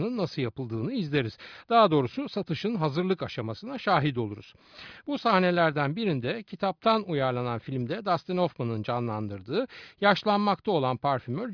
nasıl yapıldığını izleriz. Daha doğrusu satışın hazırlık aşamasına şahit oluruz. Bu sahnelerden birinde kitaptan uyarlanan filmde Dustin Hoffman'ın canlandırdığı yaşlanmakta olan parfümör